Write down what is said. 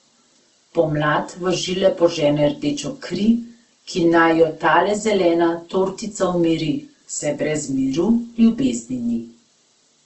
Pomlad v žile požene rdečo kri, ki naj jo tale zelena tortica umiri, saj brez miru ljubezni ni.